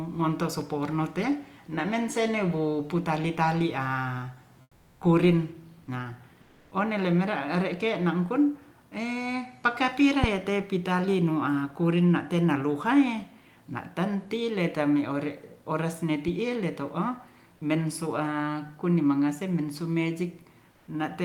ngonto su pornote namen sene wo putali tali kurin onele mera ole kena kun taka pire te pitalingo akuring na te na luhaiena tonti le tami ore ores ne ti i ne to o nensua kuni mangase men sumejik na te